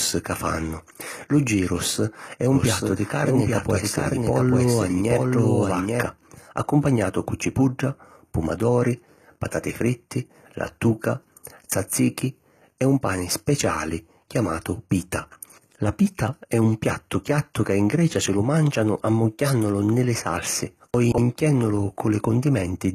ca fannu. Lu gyros è un piattu di carni ca po èssiri di pollu, agneddu o vacca, accumpagnatu cu cipudda, pumadori, patati fritti, lattuca, tzatziki e un pani speciali chiamatu pita. La pita è un pani chiattu ca in Grecia si lu màncianu ammugghiànnulu nni li salsi o jinchènnulu cu li cundimenti